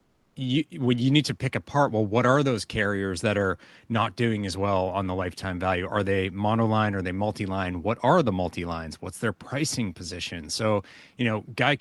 you when you need to pick apart well what are those carriers that are not doing as well on the lifetime value are they monoline are they multi-line what are the multi-lines what's their pricing position so you know